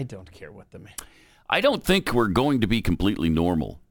don't care what the man. I don't think we're going to be completely normal